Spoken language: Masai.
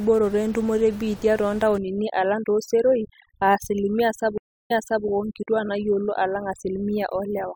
enkibooroto entumoto ebiitia toontaoni alang tooseroi aa asilimia sapuk oonkituuak nayiolo alang asilimia oolewa